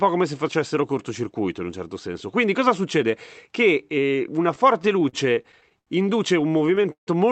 po' come se facessero cortocircuito in un certo senso. Quindi cosa succede? Che eh, una forte luce induce un movimento